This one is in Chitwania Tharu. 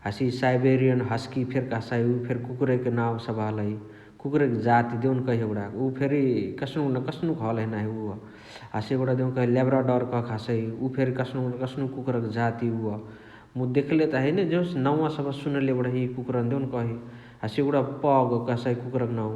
। Siberian husky फेरी कहाँसाइ उ फेरी कुकुरे क नाउ सबह हलइ । कुकुराक जाती देउनकही एगुणा । उ फेरी कस्नुक न कस्नुक हलही उअ । हसे एगुणा देउकही ल्याब्राडर कहके हसइ उ फेरी कस्नुक न कस्नुक कुकुराक जाती उअ । मुइ देखले त हैने जेहोस नौवा सबह सुनले बणही इ कुकुरानी देउनकही । हसे एगुणा पग कहसाइ कुकुराक नाउ